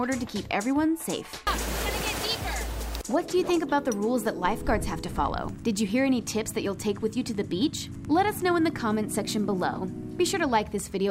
order to keep everyone safe. What do you think about the rules that lifeguards have to follow? Did you hear any tips that you'll take with you to the beach? Let us know in the comments section below. Be sure to like this video